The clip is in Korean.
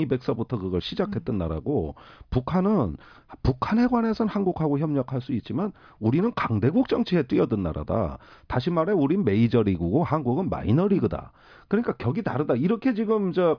방위백서부터 그걸 시작했던 음. 나라고 북한은 북한에 관해서는 한국하고 협력할 수 있지만 우리는 강대국 정치에 뛰어든 나라다. 다시 말해 우린 메이저리그고 한국은 마이너리그다. 그러니까 격이 다르다. 이렇게 지금 저